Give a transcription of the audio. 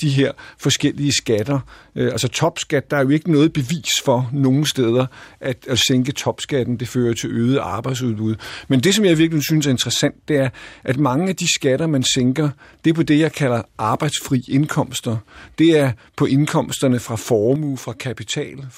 de her forskellige skatter, øh, altså topskat, der er jo ikke noget bevis for nogle steder, at at sænke topskatten, det fører til øget arbejdsudbud. Men det, som jeg virkelig synes er interessant, det er, at mange af de skatter, man sænker, det er på det, jeg kalder arbejdsfri indkomster. Det er på indkomsterne fra formue, fra kapital,